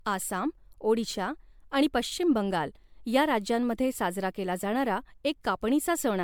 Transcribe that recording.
आसाम, ओडिशा आणि पश्चिम बंगाल या राज्यांमध्ये साजरा केला जाणारा एक कापणीचा सण